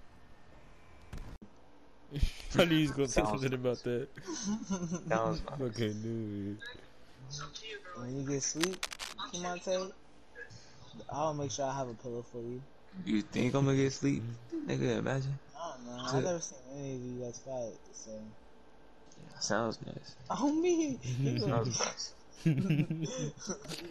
I knew he was gonna say something about that. That was nice. Okay, dude. When you get sleep, come I'll make sure I have a pillow for you. You think I'm gonna get sleep? Nigga, imagine. I don't know. I've never seen any of you guys fight, so. Yeah, sounds nice. Oh, me! You gonna, gonna be